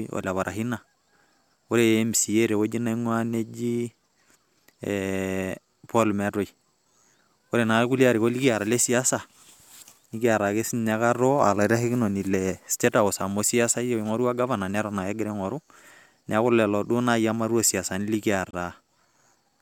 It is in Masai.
ole parashina, ore mca te nkop naing'uaa te wueji neji, paul metuy, ore naa kulie arikok likiata le siasa, ekiata ake sii inyye katoo olaitashekinoni le state house ,amu osiasai ake sii